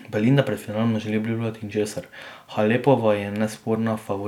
Belinda pred finalom ne želi obljubljati ničesar: 'Halepova je nesporna